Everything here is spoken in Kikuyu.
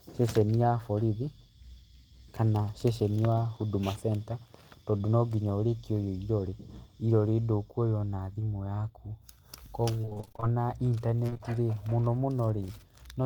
ceceni ya borithi kana ceceni ya Huduma Centre. Tondũ nonginya ũrĩkĩoyũo irore, irore ndũkũoyũo na thimũ yakũ, kũoguo ona internet, mũnomũnorĩ,